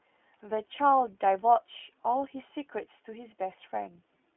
the child divulged all his secrets to his best friend